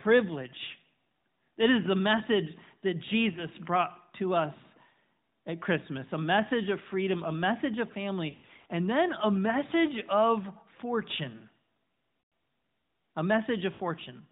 privilege. That is the message that Jesus brought to us at Christmas a message of freedom, a message of family, and then a message of fortune. A message of fortune.